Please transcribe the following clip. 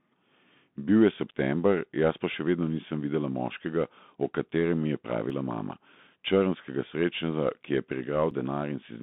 Bil je september, jaz pa še vedno nisem videla moškega, o katerem mi je pravila mama, črnskega srečneža, ki je priigral denar in si z